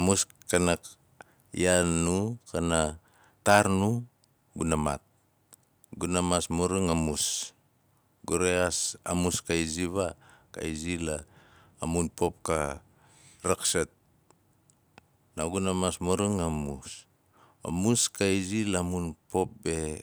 mus kana iyaan nu, kana taar nu guna maat. Guna maas mauring a mus, gu rexaas a mus ka izi vaa, ka izi la mun pop ka raksat. Naaguna maas mauring a mus. A mus ka izi la mun pop be,